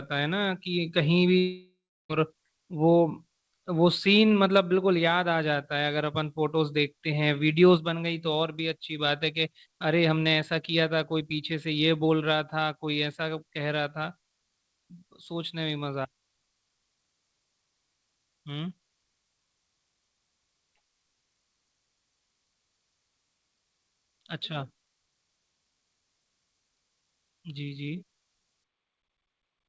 जाता है ना कि कहीं भी और वो वो सीन मतलब बिल्कुल याद आ जाता है अगर अपन फोटोज देखते हैं वीडियोस बन गई तो और भी अच्छी बात है कि अरे हमने ऐसा किया था कोई पीछे से ये बोल रहा था कोई ऐसा कह रहा था सोचने में मजा हम्म अच्छा जी जी